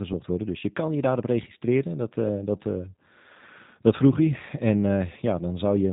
gezocht worden. Dus je kan je daarop registreren. Dat, eh, dat, eh, dat vroeg hij. En ja, dan zou je,